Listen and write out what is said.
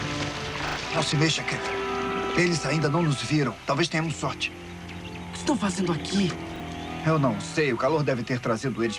Não se mexa, Kevin. Eles ainda não nos viram. Talvez tenhamos sorte. O que estão fazendo aqui? Eu não sei. O calor deve ter trazido eles